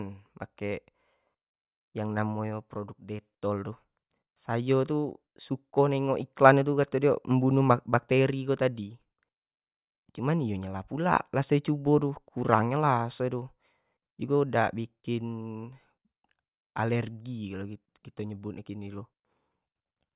pakek yang namo nyo produk dettol tu, sayo tu suko nengok iklan nyo tu kato nyo tu membunuh bakteri tu tadi, cuman iyo nyelah pulo sayo cubo tu kurangi lah raso itu jugo dak bikin alergi kito nyebut nyo kini ko,